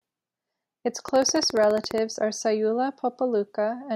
Its closest relatives are Sayula Popoluca and